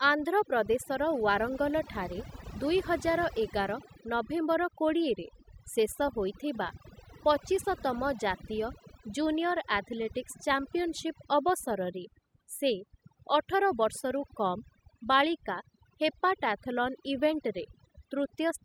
ଆନ୍ଧ୍ର ପ୍ରଦେଶର ୱାରଙ୍ଗଲଠାରେ ଦୁଇହଜାର ଏଗାର ନଭେମ୍ବର କୋଡ଼ିଏରେ ଶେଷ ହୋଇଥିବା, ପଚିଶତମ ଜାତୀୟ ଜୁନିୟର ଆଥଲେଟିକ୍ସ ଚାମ୍ପିଆନଶିପ ଅବସରରେ ସେ, ଅଠର ବର୍ଷରୁ କମ୍‌ ବାଳିକା ହେପାଟାଥଲନ୍ ଇଭେଣ୍ଟ୍‌ରେ ତୃତୀୟ